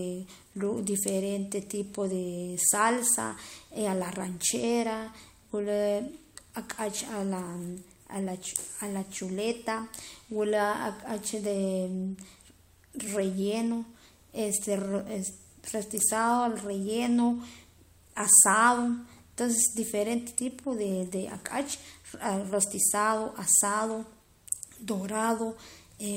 ruu' diferente tipo de salsa a la ranchera wula ak'ach a la chuleta wula ak'ach a la relleno este rostizado relleno asado entonces diferente tipo de ak'ach rostizado asado dorado